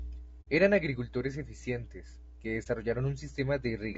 Eran agricultores eficientes, que desarrollaron un sistema de